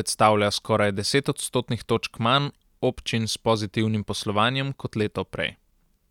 predstavlja skoraj deset odstotnih točk manj občin s pozitivnim poslovanjem kot leto prej.